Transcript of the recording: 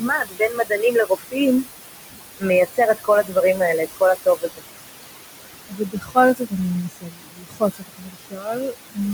נחמד בין מדענים לרופאים מייצר את כל הדברים האלה, את כל הטוב הזה. ובכל זאת אני אנסה ללחוץ אותך ולשאול,